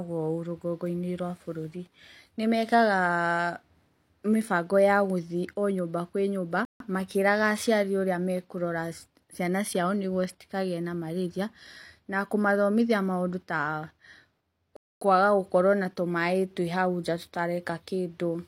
ũũ rũgongo-inĩ rwa bũrũri, nĩ mekaga mĩbango ya gũthiĩ o nyũmba kwĩ nyũmba makĩĩraga aciari ũrĩa me kũrora ciana ciao nĩ guo citokagĩe na marĩria, na kũmathomithia maũndũ ta, kũaga gũkorwo na tũmaaĩ twĩ hau nja tũtareka kĩndũ,